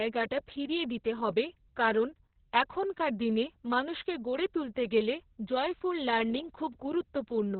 জায়গাটা ফিরিয়ে দিতে হবে, কারণ এখনকার দিনে, মানুষকে গড়ে তুলতে গেলে, জয়ফুল লার্নিং খুব গুরুত্বপূর্ণ।